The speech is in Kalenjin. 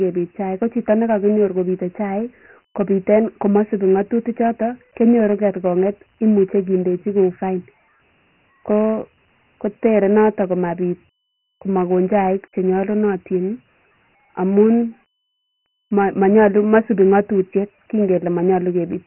kebit chaik ko chito nekokinyor kobit komosipi ng'atutik choton ii konyoru kerkong'et imuche kindechi kou fine koo kotere noton komabit komakon chaik choton chenyolunotin ii amun mosipi ng'atutiet kingen kele manyolu kebit